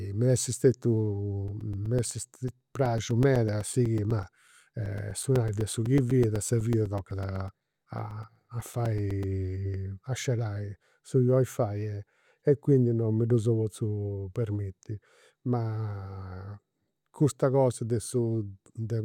mi at essi stetiu, mi at essi praxiu meda a sighì. Ma su dinai fiat su chi fiat, sa vida tocat a fai, a scerai su chi 'olis fai. E quindi non mi ddu seu potziu permittiri. Ma custa cosa de su, de